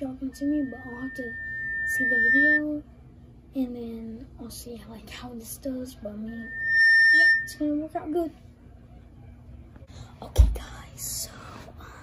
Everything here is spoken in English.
y'all can see me, but I'll have to see the video and then I'll see like how this does, but I mean, yeah, it's gonna work out good. Okay guys, so um,